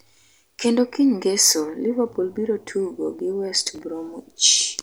kendo kiny ngeso liverpool biro tugo gi west bromwich.